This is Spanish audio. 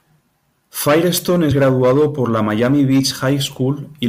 Firestone es graduado por el Miami Beach High School y